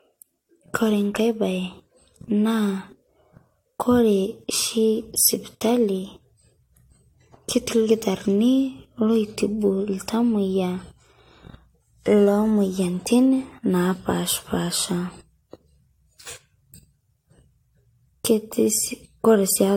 Kore enkae baye, naa kore oshi sipitali, ketii ildakitarini oitibu iltamoyia oomoyiaritin naapaashpaasha. Kore sii